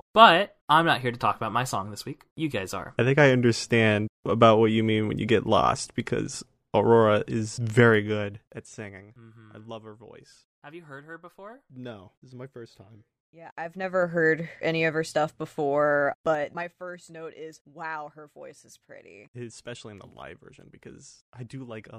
But I'm not here to talk about my song this week. You guys are. I think I understand about what you mean when you get lost because Aurora is very good at singing. Mm-hmm. I love her voice. Have you heard her before? No, this is my first time. Yeah, I've never heard any of her stuff before, but my first note is wow, her voice is pretty. Especially in the live version, because I do like a